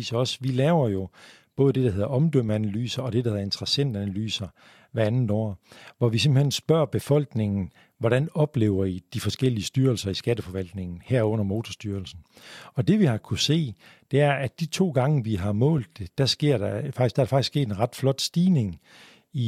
også. Vi laver jo både det, der hedder omdømmeanalyser og det, der hedder interessentanalyser hver anden år, hvor vi simpelthen spørger befolkningen, hvordan oplever I de forskellige styrelser i skatteforvaltningen herunder motorstyrelsen? Og det vi har kunne se, det er, at de to gange, vi har målt det, der, sker der, faktisk, der er faktisk sket en ret flot stigning i,